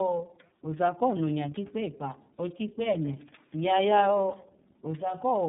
koteyi, nyya yono ko nyonya, nyya zoyo ko nyoya ki kpo epa, nyya yoza ko